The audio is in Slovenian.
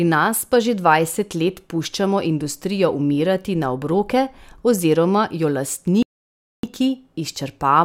nas pa že dvajset let puščamo industrijo umirati na obroke oziroma jo lastniki izčrpavajo